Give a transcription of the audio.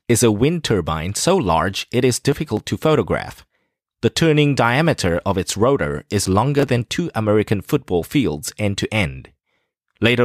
is a wind turbine so large it is difficult to photograph. The turning diameter of its rotor is longer than two American football fields end to end. Later